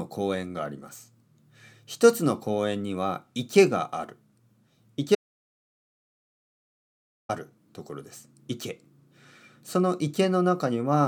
公園があります。一つの公園には池がある。池あるところです。池。その池の中には